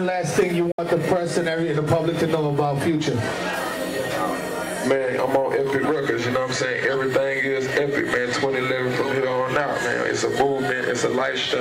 last thing you want the press and every, the public to know about Future. Man, I'm on Epic Records, you know what I'm saying? Everything is epic, man. 2011 from here on out, man. It's a movement, it's a lifestyle,